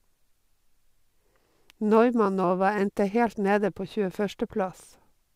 Neumannova endte helt nede på 21. plass.